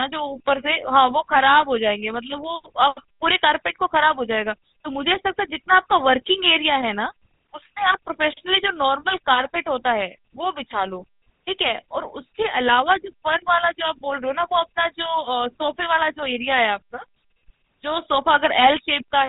ना जो ऊपर से हाँ वो खराब हो जाएंगे मतलब वो आप पूरे कारपेट को खराब हो जाएगा तो मुझे ऐसा लगता है जितना आपका वर्किंग एरिया है ना उसमें आप प्रोफेशनली जो नॉर्मल कारपेट होता है वो बिछा लो ठीक है और उसके अलावा जो फन वाला जो आप बोल रहे हो ना वो अपना जो अ, सोफे वाला जो एरिया है आपका जो सोफा अगर एल शेप का